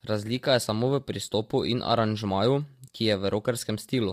Razlika je samo v pristopu in aranžmaju, ki je v rokerskem stilu.